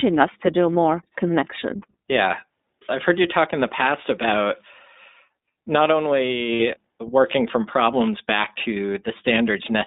us to do more connection. Yeah. I've heard you talk in the past about not only working from problems back to the standards